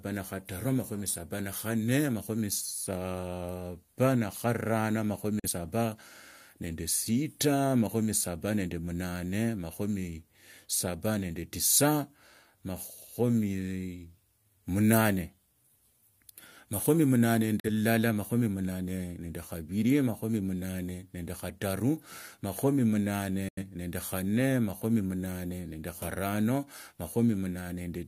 katalu amakhumi saba nende kanne amakhumi saba nende karano amakhumi saba nende sita amakhumi amakhumi saba nende saba amakhumi saba nende munane amakhumi saba nende tisa amakhumi munane makhumi munane nende lala makhumi mnane nende khabili makhumi munane nendekhataru makhumi munane nende khanne makhumi munane nende kharano.